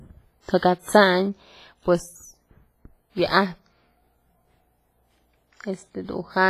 takat'sayn pues wa'ajpyë este dun